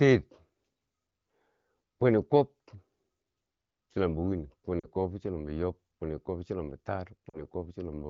teer, kwini gwob, chilombo win, kwini gwob chilombo yob, kwini gwob chilombo taar, kwini gwob chilombo.